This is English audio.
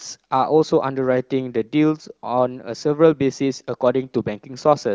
are also underwriting the deals on a several basis according to banking sources